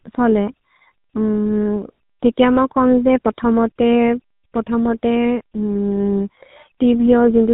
सले, तित्य म कोन्जे पथमोते त्व् जो जुन्तो